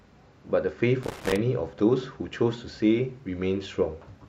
but the faith of many of those who chose to say remains strong